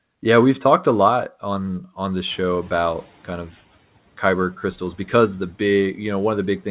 yeah, we've talked a lot on on this show about kind of kyber crystals because the big, you know, one of the big